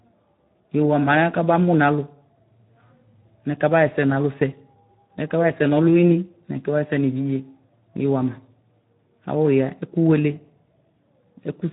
iwama alɛ kaba mʋnʋ alʋ nɛkabaxɛ ɛsɛ nʋ alʋsɛ anɛ kɔbaxɛsɛ nʋ ɔlʋwini anɛ kɔba xɛsɛ nevidze iwama, awɛya ɛkʋwele ɛkʋsili